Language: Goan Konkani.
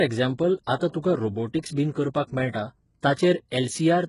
ऍक्झाम्पल आतां तुका रोबोटिक्स बीन करपाक मेळटा, ताचेर एल.सी.आर.